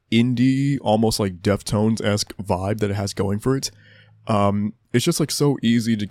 indie almost like deftones-esque vibe that it has going for it um, it's just like so easy to